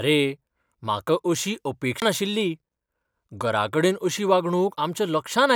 आरे, म्हाका अशी अपेक्षा नाशिल्ली. घराकडेन अशी वागणूक आमच्या लक्षांत